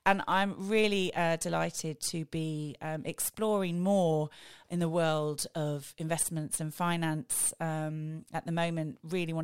And I'm really uh, delighted to be um, exploring more in the world of investments and finance um, at the moment. Really wanted